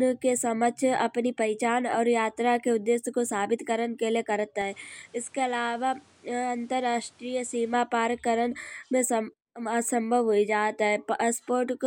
के समक्ष अपनी पहचान और यात्रा के उद्देश्य को साबित करन के लय करत है। इसके अलावा अंतराराष्ट्रीय सीमा पार करन में असंभव होई जात है। पासपोर्ट